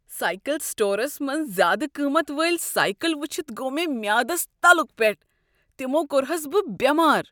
Cycle stores منٛز زیٛادٕ قۭمتھ وٲلۍ سایکل وٕچھتھ گوٚو مےٚ میٛادس تلُک پٮ۪ٹھ۔ تمو کوٚرہس بہٕ بٮ۪مار۔